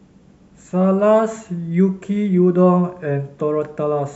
Salsa's Yaki Udon and Tortillas